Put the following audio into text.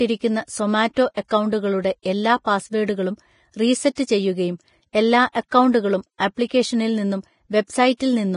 ഉൾപ്പെട്ടിരിക്കുന്ന സൊമാറ്റോ അക്കൗണ്ടുകളുടെ എല്ലാ പാസ്‌വേഡുകളും റീസെറ്റ് ചെയ്യുകയും എല്ലാ അക്കൗണ്ടുകളും ആപ്ലിക്കേഷനിൽ നിന്നും വെബ്‌സൈറ്റിൽ നിന്നും